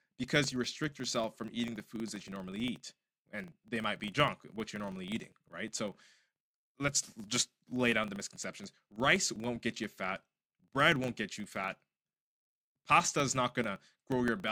because you restrict yourself from eating the foods that you normally eat and they might be junk what you're normally eating right so let's just lay down the misconceptions rice won't get you fat bread won't get you fat pasta is not going to grow your